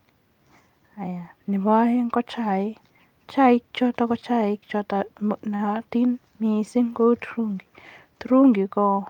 Nepo aeng' ko chaik. Chaik chotok ko chai che naatin missing' kou turungi. Turungi ko